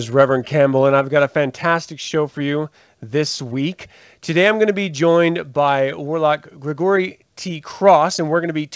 is Reverend Campbell, and I've got a fantastic show for you this week. Today I'm going to be joined by Warlock Grigori T. Cross, and we're going to be